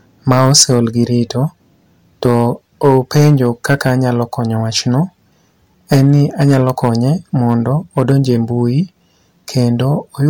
ma ose ol girito to openjo kaka anyalo konyo wach no. En ni anyalo konye mondo odonj e mbui kendo oyud